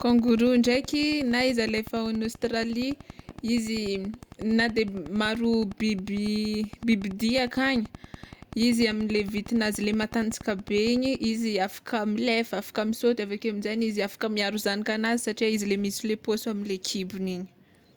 Kangoroa ndraiky, na izy alefa any Aostralia, izy na de maro biby biby dia akagny, izy amle vitin'azy le matanjaka be igny, izy afaka milefa, afaka misaoty aveke aminjaigny izy afaka miaro zanakanazy satrià izy le misy le paosy amle kibony igny.